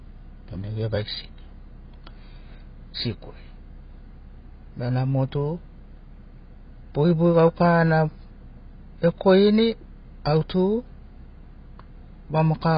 bena gevaisini sikuri. Bena motu bogibogi gaukarana ekorini autu vamoka